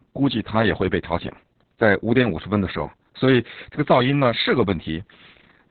估计他也会被吵醒，在五点五十分的时候。所以这个噪音呢是个问题。